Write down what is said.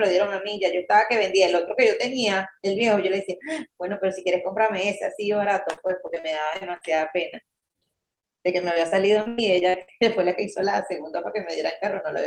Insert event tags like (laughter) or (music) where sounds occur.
lo dieron a mí. Ya yo estaba que vendía el otro que yo tenía, el viejo. Yo le decía, "Ah, bueno, pero si quieres cómprame ese así barato, pues, porque me daba demasiada pena de que me había salido a mí y ella (laughs) que fue la que hizo la segunda para que me diera el carro, no le